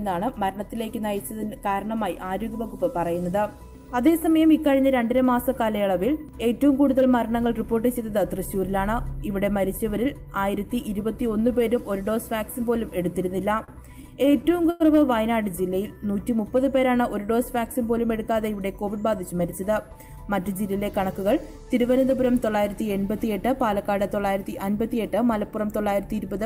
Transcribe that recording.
മരണത്തിലേക്ക് നയിച്ചതിന് കാരണമായി ആരോഗ്യവകുപ്പ് പറയുന്നത് അതേസമയം ഇക്കഴിഞ്ഞ രണ്ടര മാസ കാലയളവിൽ ഏറ്റവും കൂടുതൽ മരണങ്ങൾ റിപ്പോർട്ട് ചെയ്തത് തൃശൂരിലാണ് ഇവിടെ മരിച്ചവരിൽ ആയിരത്തി ഇരുപത്തി ഒന്ന് പേരും ഒരു ഡോസ് വാക്സിൻ പോലും എടുത്തിരുന്നില്ല ഏറ്റവും കുറവ് വയനാട് ജില്ലയിൽ നൂറ്റി മുപ്പത് പേരാണ് ഒരു ഡോസ് വാക്സിൻ പോലും എടുക്കാതെ ഇവിടെ കോവിഡ് ബാധിച്ച് മരിച്ചത് മറ്റു ജില്ലയിലെ കണക്കുകൾ തിരുവനന്തപുരം തൊള്ളായിരത്തി എൺപത്തിയെട്ട് പാലക്കാട് തൊള്ളായിരത്തി അൻപത്തിയെട്ട് മലപ്പുറം തൊള്ളായിരത്തി ഇരുപത്